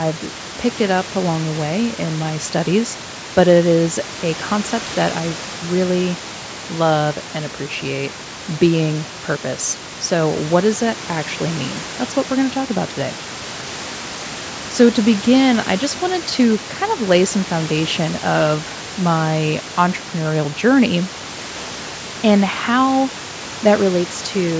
I've picked it up along the way in my studies, but it is a concept that I really love and appreciate being purpose. So, what does that actually mean? That's what we're going to talk about today. So, to begin, I just wanted to kind of lay some foundation of my entrepreneurial journey and how that relates to